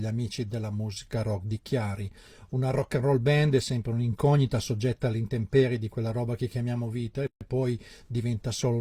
amici della musica rock di Chiari. Una rock and roll band è sempre un'incognita soggetta alle intemperie di quella roba che chiamiamo vita e poi diventa solo